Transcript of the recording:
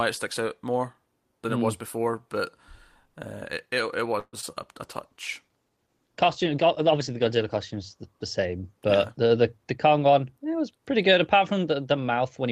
why it sticks out more than mm. it was before, but uh, it, it, was a, a touch. Costume, obviously the Godzilla costume's the same, but yeah. the the the one it was pretty good. Apart from the, the mouth when he